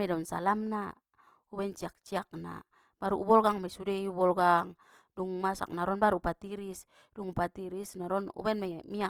mai daun salam na ubaen ciakciak na baru ubolgang mei sude i ubolgang dung masak naron baru u patiris dung u patiris naron ubaen ma ia imiak